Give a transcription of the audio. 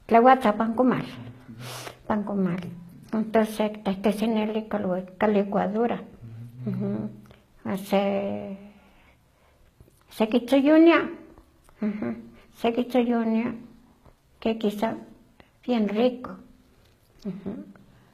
tlewatza pan komal, pan komal, entos sekitehtesi neli ka licua- ka licuadora, wan se sekitzoyonia, sekitzoyonia ke kisa bien rico,